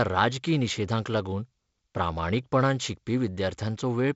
राजकी निशेधांक लागून प्रामाणीकपणान शिकपी विद्यार्थ्यांचो वेळ